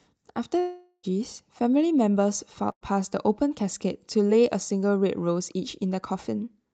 after eulogies family members filed past the open casket to lay A single red rose each in the coffin